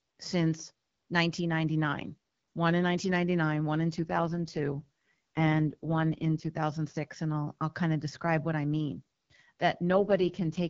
since 1999 one in 1999, one in 2002, and one in 2006. And I'll, I'll kind of describe what I mean that nobody can take